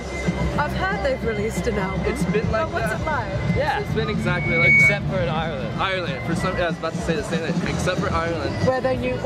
I've heard they've released an album. It's been like what's it like? Yeah, it's been exactly like Except that. for in Ireland. Ireland, for some, yeah, I was about to say the same thing, except for Ireland. Where they knew